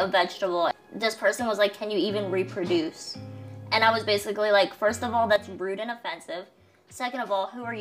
a vegetable. This person was like, can you even reproduce? And I was basically like, first of all, that's rude and offensive. Second of all, who are you